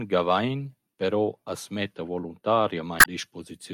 Gawain però as metta voluntariamaing disposiziun.